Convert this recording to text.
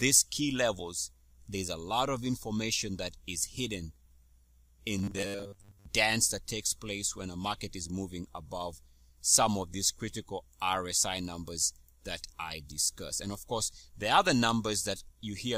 these key levels, there's a lot of information that is hidden in the dance that takes place when a market is moving above some of these critical RSI numbers that I discuss. And of course, the other numbers that you hear